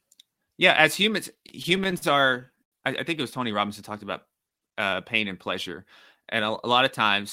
Yeah, as humans, humans are I, I think it was Tony Robinson talked about uh, pain and pleasure, and a, a lot of times,